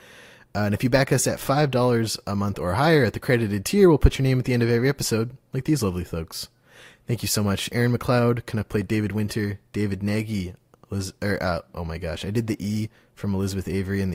Uh, and if you back us at $5 a month or higher at the credited tier, we'll put your name at the end of every episode, like these lovely folks. Thank you so much, Aaron McLeod. Can I play David Winter, David Nagy? Liz, or, er, uh, oh my gosh, I did the E from Elizabeth Avery and